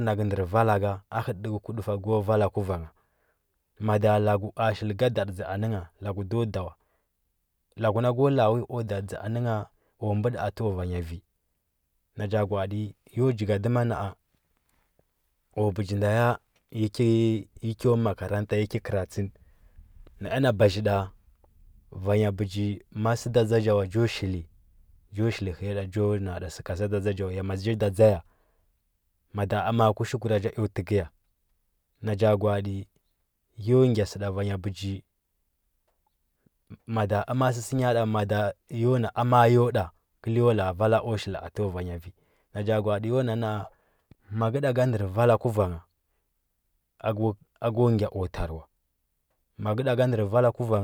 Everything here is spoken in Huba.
nakə ndər vala ka a həti təkə ku aduftu kə ko a həti təkə ku nduftu kə ko vala kuvangha mada laku a zuh nga dati dzah anə gha a do datə dzə dzə wa lak laku nak u la, a uil kwa datə dza a nə nga kwa mbədi təwa aliy nyu nji na cha gwa, ati ya jəgadima na. a ku bəji ya ko makaranta ya ji kəra. Na e ana bazhi nda vanya bəji marai sə da tsa cha wa cho shili hiyada chon a. ada sə kaza da tsa cha way a ma cha na. ada sə kaza da tsa cha wa ya ma cha a da tsa ya amani kush kura cha eo təkəya na gwaya ti yo gya səda va nya bəji mada amani səsə nya da mada yon a ama yo nda kəl yo la. a vala kwa shili atəala vanya invi na cha gwa, atə yon a, a maka nda ka ndər vala kavangha ako gya aku tariku ma kə nda ka ndər vala kuvangha